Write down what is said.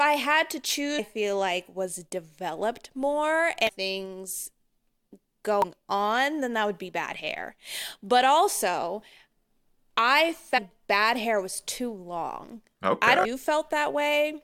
I had to choose feel like was developed more and things going on, then that would be Bad Hair. But also, I felt like Bad Hair was too long. Okay. I don't you felt that way.